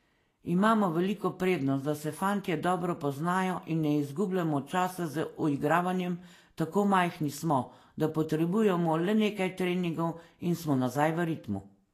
Imamo veliko prednost, da se fantje dobro poznajo in ne izgubljamo časa z uigravanjem, tako majhni smo, da potrebujemo le nekaj treningov in smo nazaj v ritmu.